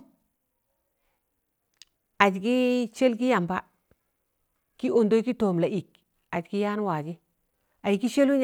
as gị sẹl gị yamba ọndọs gị tọọm la'ịk as kị yaan waazị, as gị sẹlụn